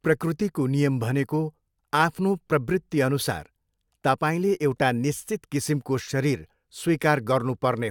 प्रकृतिको नियम भनेको आफ्नो प्रवृत्तिअनुसार तपार्ईँले एउटा निश्चित किसिमको शरीर स्वीकार गर्नुपर्ने